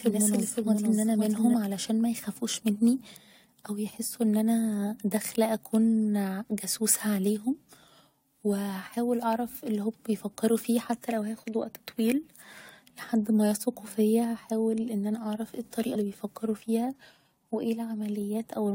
الناس اللي في المنظمة دي ان أنا منهم عشان ميخافوش مني او يحسوا ان أنا داخلة أكون ع جاسوسة عليهم و هحاول اعرف اللي هما بيفكروا فيه حتى لو هياخد وقت طويل لحد ما يثقوا فيا هحاول ان أنا اعرف ايه الطريقة اللي بيفكروا فيها و ايه العمليات او